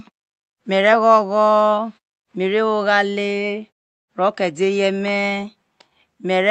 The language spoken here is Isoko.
me re wo oghogwo oghale ro ke ede ye me me re